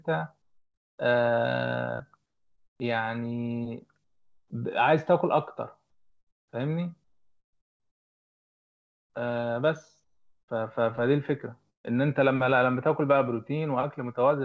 انت آه، يعني ب- عايز تاكل اكتر فاهمني آه بس ف ف فدي الفكرة ان انت لما لا لما تاكل بقى بروتين واكل متوازن